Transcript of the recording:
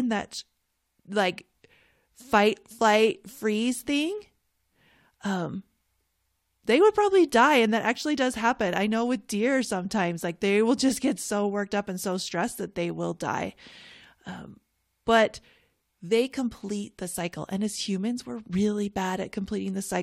in that like fight, flight, freeze thing, um, they would probably die. And that actually does happen. I know with deer sometimes, like they will just get so worked up and so stressed that they will die. Um, but they complete the cycle. And as humans, we're really bad at completing the cycle